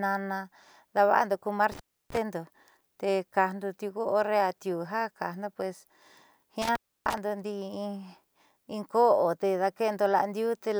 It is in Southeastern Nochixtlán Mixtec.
chinana daava'ando ku marchantendo te kdando tiuku horre ja atiuu ja kaajndo pues jiaa daava'ando ndii in ko'o te daakeendo la'a ndiute